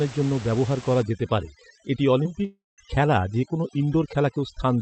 জন্য ব্যবহার করা যেতে পারে। এটি অলিম্পিকে খেলা যে কোনও ইন্ডোর খেলাকেও স্থান দিতে